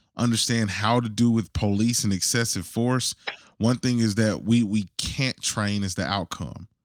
understand how to do with police and excessive force. One thing is that we we can't train is the outcome